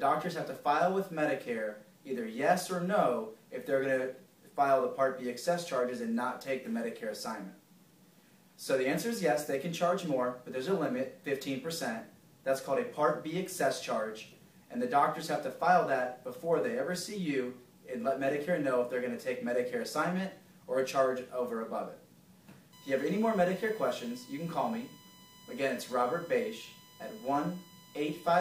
doctors have to file with Medicare either yes or no if they're going to file the Part B excess charges and not take the Medicare assignment. So the answer is yes, they can charge more, but there's a limit, 15%. That's called a Part B excess charge, and the doctors have to file that before they ever see you and let Medicare know if they're going to take Medicare assignment or a charge over above it. If you have any more Medicare questions, you can call me. Again, it's Robert Bache at 1